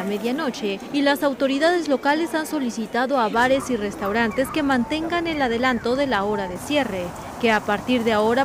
medianoche y las autoridades locales han solicitado a bares y restaurantes que mantengan el adelanto de la hora de cierre, que a partir de ahora